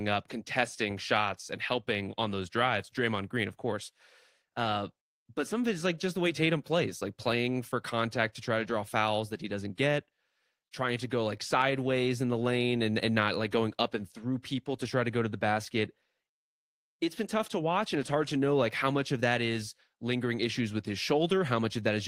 up, contesting shots, and helping on those drives. Draymond Green, of course. Uh, but some of it is like just the way Tatum plays, like playing for contact to try to draw fouls that he doesn't get, trying to go like sideways in the lane and, and not like going up and through people to try to go to the basket. It's been tough to watch, and it's hard to know like how much of that is lingering issues with his shoulder, how much of that is